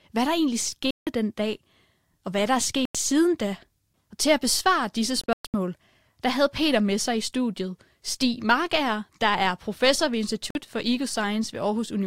hvad der egentlig skete den dag, og hvad der er sket siden da. Og til at besvare disse spørgsmål, der havde Peter med sig i studiet Stig Markager, der er professor ved Institut for Eco Science ved Aarhus